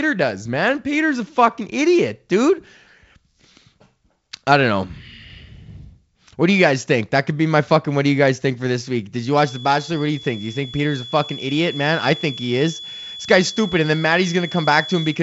does, man. Peter's a fucking idiot, dude. I don't know. What do you guys think? That could be my fucking what do you guys think for this week? Did you watch The Bachelor? What do you think? Do you think Peter's a fucking idiot, man? I think he is. This guy's stupid. And then Maddie's gonna come back to him because